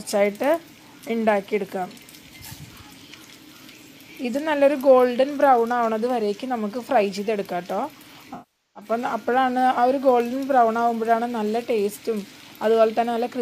കുറച്ചായിട്ട് ഉണ്ടാക്കിയെടുക്കാം ഇത് നല്ലൊരു ഗോൾഡൻ ബ്രൗൺ ആവണത് വരേക്ക് നമുക്ക് ഫ്രൈ ചെയ്തെടുക്കാം കേട്ടോ അപ്പം അപ്പോഴാണ് ആ ഒരു ഗോൾഡൻ ബ്രൗൺ ആവുമ്പോഴാണ് നല്ല ടേസ്റ്റും അതുപോലെ തന്നെ നല്ല